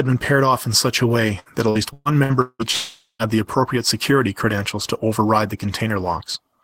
been paired off in such a way that at least one member of each had the appropriate security credentials to override the container locks.